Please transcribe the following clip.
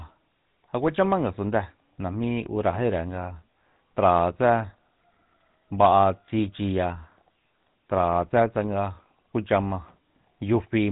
ja kuacha ma ngasundée najmí urajíre nga tratse ba'a tsichiya tratse tsanga kucha ma